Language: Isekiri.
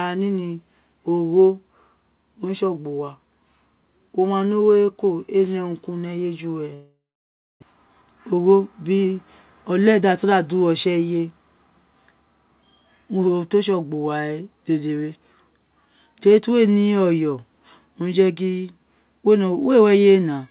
ara nini ogho owun re tsi ogbura wo ma ni ogho we kuro ee re urun ku urun ju were ogho bi oleda ti o dh uwo tsi eye we urun dede ti o tsi ogbuwa we re teri ira ti uwu ee ni oyo owun re je gin we wi eyene